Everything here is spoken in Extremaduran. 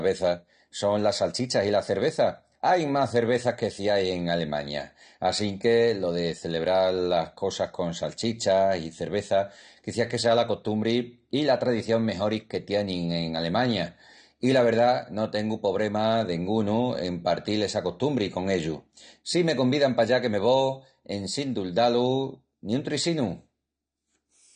cabeça son las salchichas i la cerveza, ain más cervezas que ciais en Alemaña. Assinque lo de celebral las cosas con salchichas i cerveza quiciás que sea la costumbri i la tradición mejoris que tienin en Alemaña. I la verdá, no tengu pobrema dengunu el partil essa costumbri con ellus. Si me convidan pallá que me vó en sin duldá-lu ni un trisinu.